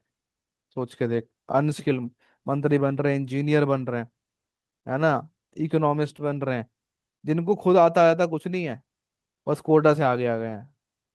सोच के देख अनस्किल्ड मंत्री बन रहे हैं इंजीनियर बन रहे हैं है ना इकोनॉमिस्ट बन रहे हैं जिनको खुद आता आता कुछ नहीं है बस कोटा से आगे आ गए हैं